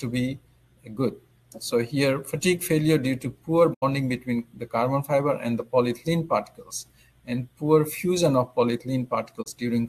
to be good. So here, fatigue failure due to poor bonding between the carbon fiber and the polyethylene particles and poor fusion of polyethylene particles during